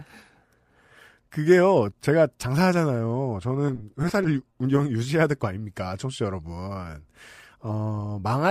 그게요, 제가 장사하잖아요. 저는 회사를 운영 유지해야 될 거 아닙니까? 청취자 여러분. 어, 망할